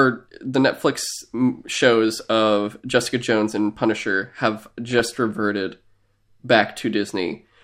or the Netflix shows of Jessica Jones and Punisher have just reverted back to Disney,